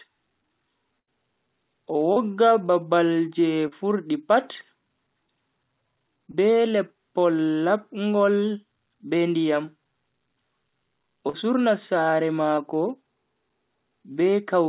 o wogga babal je furdi pat be leppol lapngol be ndiyam, o surna sare mako be